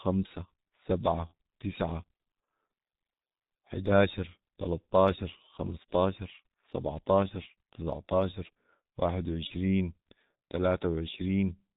خمسه ، سبعه ، تسعه ، حداشر ، تلطاشر ، خمسطاشر ، سبعطاشر ، تسعطاشر ، واحد وعشرين ، تلاته وعشرين